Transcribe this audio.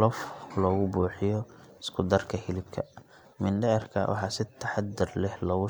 qolof loogu buuxiyo isku darka hilibka. Mindhicirka waxaa si taxaddar leh loogu